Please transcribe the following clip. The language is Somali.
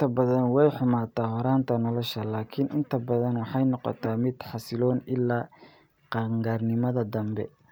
badan way xumaataa horraanta nolosha, laakiin inta badan waxay noqotaa mid xasilloon ilaa qaan-gaarnimada dambe.